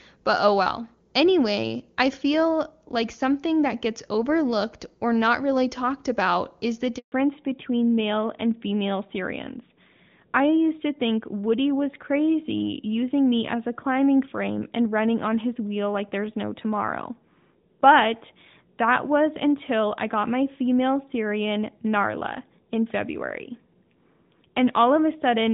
but oh well. Anyway, I feel like something that gets overlooked or not really talked about is the difference between male and female Syrians. I used to think Woody was crazy using me as a climbing frame and running on his wheel like there's no tomorrow. But that was until I got my female Syrian, Narla, in February. And all of a sudden,